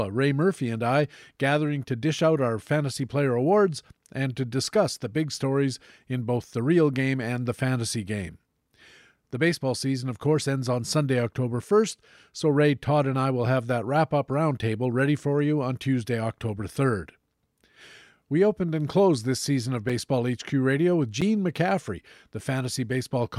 Ray Murphy, and I gathering to dish out our Fantasy Player Awards and to discuss the big stories in both the real game and the fantasy game. The baseball season, of course, ends on Sunday, October 1st, so Ray, Todd, and I will have that wrap up roundtable ready for you on Tuesday, October 3rd. We opened and closed this season of Baseball HQ Radio with Gene McCaffrey, the fantasy baseball